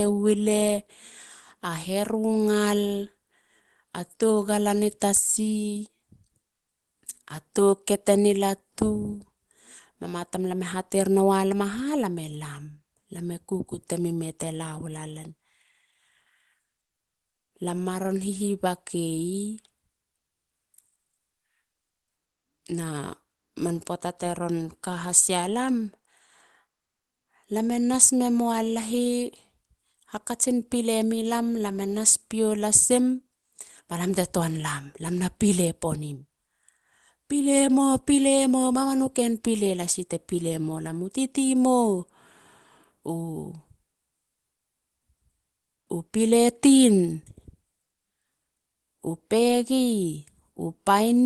wule. a heru ngal. a tou galani tasi. a tou keteni latu. mama tamlam e hate renowa lam aha? Lame lam kukutemi mete lawelalen. lam maron hihibakeyi na man puata teron kahas yalam. lame nas memo a lahi. hakatsin pile milam lame nas pio lasim ba lam te tuan lam. lam na pile ponim. pile mo. pile mo. mamanu ken pile lasi te pile moulam. u titi mou. upile tin. u pegi. u painim.